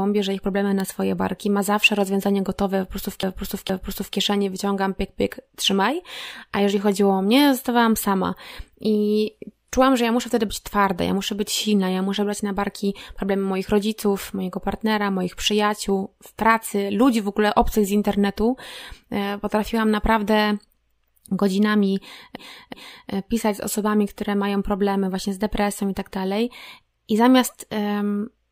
bierze ich problemy na swoje barki, ma zawsze rozwiązanie gotowe, po prostu w kieszeni wyciągam, pyk, pyk, trzymaj. A jeżeli chodziło o mnie, zostawałam sama. I czułam, że ja muszę wtedy być twarda, ja muszę być silna, ja muszę brać na barki problemy moich rodziców, mojego partnera, moich przyjaciół, w pracy, ludzi w ogóle obcych z internetu. E, potrafiłam naprawdę godzinami e, pisać z osobami, które mają problemy właśnie z depresją i tak dalej. I zamiast um,